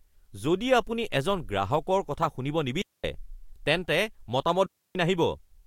যদি আপুনি এজন গ্ৰাহকৰ কথা শুনিব নিবিচাৰে, তেন্তে মতামত বিচাৰি নাহিব (গ্ৰাহক)